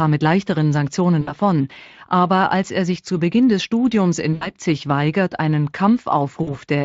kam mit leichteren Sanktionen davon. Aber als er sich zu Beginn des Studiums in Leipzig weigert, einen Kampfaufruf der